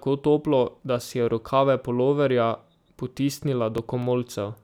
tako toplo, da si je rokave puloverja potisnila do komolcev.